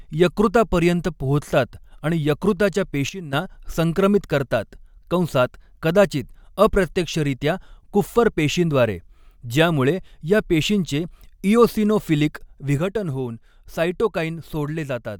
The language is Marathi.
यकृतापर्यंत पोहोचतात आणि यकृताच्या पेशींना संक्रमित करतात कंसात कदाचित अप्रत्यक्षरीत्या कुप्फर पेशींद्वारे, ज्यामुळे या पेशींचे इओसिनोफिलिक विघटन होऊन साइटोकाईन सोडले जातात.